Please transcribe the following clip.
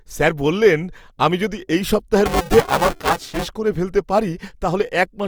sir বললেন আমি যদি এই সপ্তাহের মধ্যে আমার কাজ শেষ করে ফেলতে পারি তাহলে এক